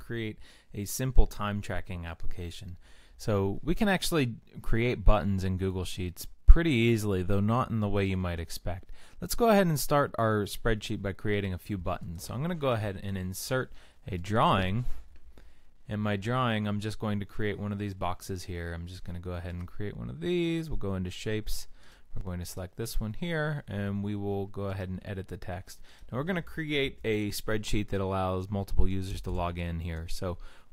create a simple time tracking application. So we can actually create buttons in Google Sheets pretty easily, though not in the way you might expect. Let's go ahead and start our spreadsheet by creating a few buttons. So I'm going to go ahead and insert a drawing. In my drawing, I'm just going to create one of these boxes here. I'm just going to go ahead and create one of these. We'll go into shapes we're going to select this one here and we will go ahead and edit the text. Now we're going to create a spreadsheet that allows multiple users to log in here. So